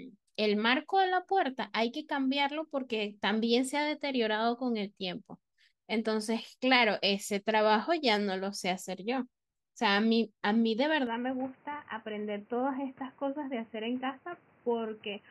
mm, el marco de la puerta, hay que cambiarlo porque también se ha deteriorado con el tiempo. Entonces, claro, ese trabajo ya no lo sé hacer yo. O sea, a mí, a mí de verdad me gusta aprender todas estas cosas de hacer en casa porque